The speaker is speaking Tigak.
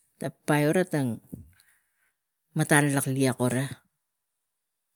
ta pai uva tang matang laklik uva